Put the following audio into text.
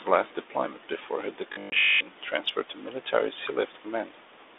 last deployment before her decommissioning transfer to Military Sealift Command.